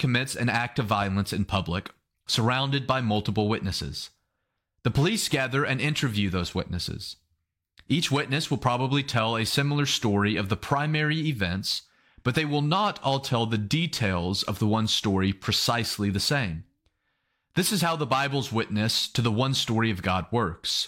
commits an act of violence in public, surrounded by multiple witnesses. The police gather and interview those witnesses. Each witness will probably tell a similar story of the primary events, but they will not all tell the details of the one story precisely the same. This is how the Bible's witness to the one story of God works.